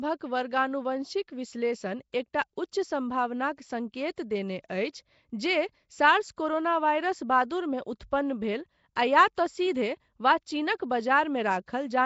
सभक वर्गानुवंशिक विश्लेषण एकटा उच्च सम्भावनाक सङ्केत देने अछि जे सार्स कोरोनावायरस बादुरमे उत्पन्न भेल आ या तँ सीधे वा चीनक बजारमे राखल